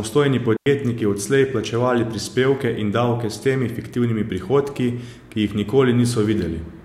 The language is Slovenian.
samostojni podjetniki odslej plačevali prispevke in davke s temi fiktivnimi prihodki, ki jih nikoli niso videli?